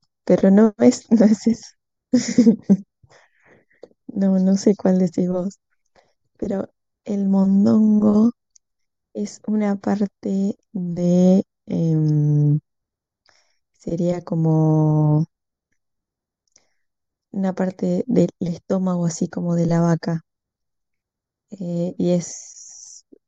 pero no es, no es eso. No, no sé cuál decís vos, pero el mondongo es una parte de, em, sería como una parte del estómago, así como de la vaca. eh, y es